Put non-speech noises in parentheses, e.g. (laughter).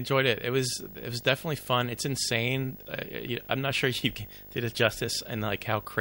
enjoyed it it was it was definitely fun it's insane I, uh, i'm not sure (laughs) you did it justice and like how